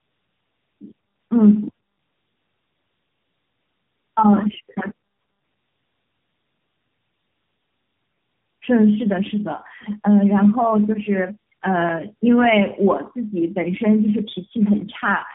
嗯，呃，是是的，是的，呃，然后就是呃，因为我自己本身就是脾气很差，